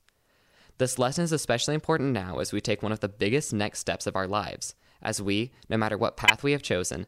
This lesson is especially important now as we take one of the biggest next steps of our lives as we, no matter what path we have chosen,